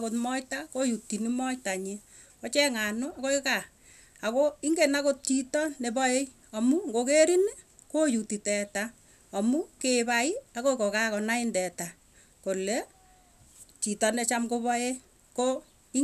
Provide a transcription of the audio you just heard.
akot moita koutchini moita nyii kocheng'anuu akoi kaa. akoo ingen akot chito nepae amuu ngokerin koyutiii teta amuu, kipaay akoi kokakonain teta kole chita necham kopaech koo